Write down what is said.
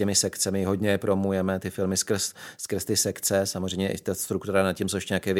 těmi sekcemi, hodně promujeme ty filmy skrz, skrz ty sekce. Samozřejmě i ta struktura na tím jsou ještě nějaké